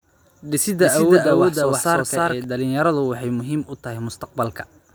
Dhisidda awoodda wax-soo-saarka ee dhallinyaradu waxay muhiim u tahay mustaqbalka.